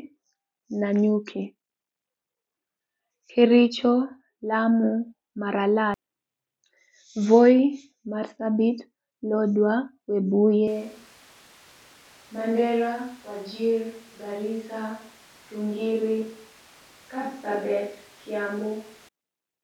Nanyuki Kericho, Lamu, Maralal. Voi, Marsabit, Lodwar, Webuye. Mandera, Wajir, Garissa, Rungiri, Kapsabet, Kiambu